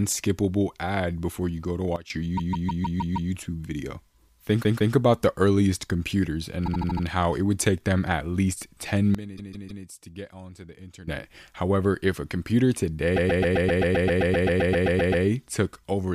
unskippable ad before you go to watch your YouTube video. Think about the earliest computers and how it would take them at least 10 minutes to get onto the internet. However, if a computer today took over